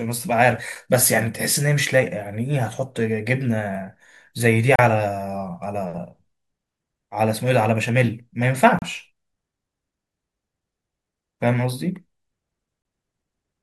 بس تبقى عارف بس يعني تحس ان هي مش لايقه يعني ايه هتحط جبنه زي دي على على على اسمه ايه ده على بشاميل ما ينفعش فاهم قصدي